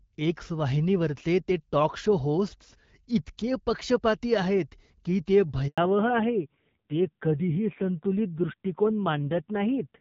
X वाहिनीवरचे ते talk show hosts इतके पक्षपाती आहेत, की ते भयावह आहे. ते कधीही संतुलित दृष्टिकोन मांडत नाहीत.